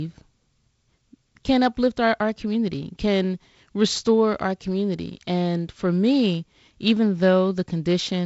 can uplift our, our community, can restore our community. And for me, even though the condition